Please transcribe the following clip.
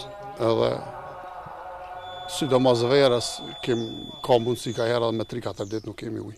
edhe sidomos verës kem ka mundësi ka herë edhe me 3-4 ditë nuk kemi ujë